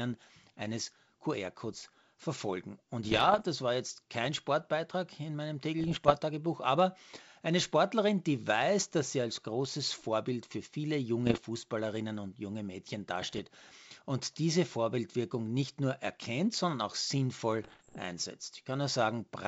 eines QR-Codes verfolgen. Und ja, das war jetzt kein Sportbeitrag in meinem täglichen Sporttagebuch, aber eine Sportlerin, die weiß, dass sie als großes Vorbild für viele junge Fußballerinnen und junge Mädchen dasteht und diese Vorbildwirkung nicht nur erkennt, sondern auch sinnvoll einsetzt. Ich kann nur sagen,